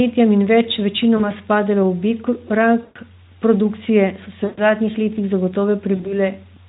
in več večinoma spadale v B rang produkcije, so se zadnjih letih zagotovo prebile v